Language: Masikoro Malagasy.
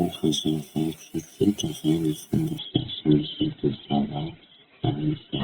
hazavà tsotsotra va ny fomba fiasan'ny hidim-baravara amy gny